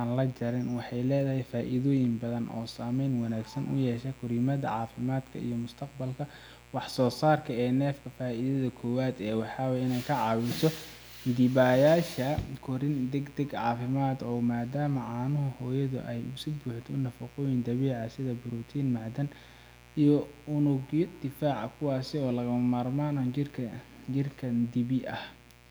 aan la jarin waxay leedahay faa'iidooyin badan oo saameyn wanaagsan ku yeesha korriimada caafimaadka iyo mustaqbalka wax soo saar ee neefka faa’iidada koowaad waa in ay ka caawiso dibiyaasha korriin degdeg ah oo caafimaad leh maadaama caanaha hooyadu ay ka buuxaan nafaqooyin dabiici ah sida borotiinno macdan iyo unugyo difaac ah kuwaas oo lagama maarmaan u ah jirka dibi yar